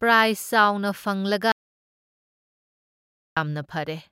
Price ꯆꯥꯎꯅ ꯐꯪꯂꯒ ꯌꯥꯝꯅ ꯐꯔꯦ꯫